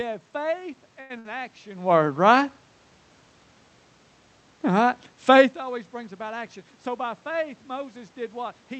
have faith and an action word, right? All right. Faith always brings about action. So by faith, Moses did what? He